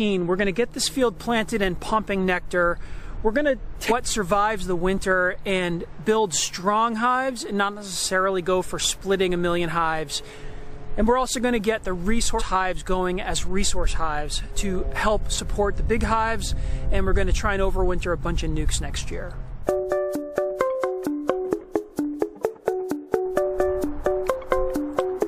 We're going to get this field planted and pumping nectar. We're going to take what survives the winter and build strong hives and not necessarily go for splitting a million hives and we're also going to get the resource hives going as resource hives to help support the big hives, and we're going to try and overwinter a bunch of nukes next year.